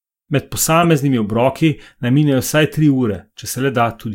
Med posameznimi obroki naj minejo vsaj tri ure, če se le da, tudi